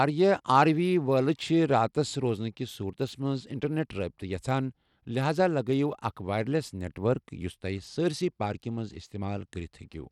وارِیاہ R V وٲلہِ چھِ راتس روزنہٕ ِكس صورتس منز اِنٹرنیٹ رٲبطہٕ یژھان ،لحاذا لگٲوِو اكھ وایر لی٘س نیٹ ورك یٗس تو٘ہہہِ سٲرِسیہ پاركہِ منز استعمال كرِتھ ہیكِو٘ ۔